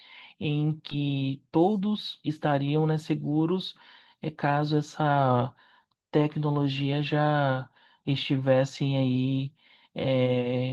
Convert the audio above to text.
em que todos estariam, né, seguros, é caso essa tecnologia já estivessem aí, é,